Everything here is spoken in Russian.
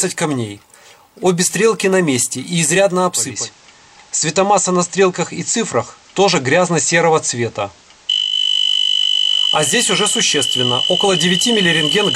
камней. Обе стрелки на месте и изрядно обсыпались. Светомасса на стрелках и цифрах тоже грязно-серого цвета. А здесь уже существенно, около 9 миллирентген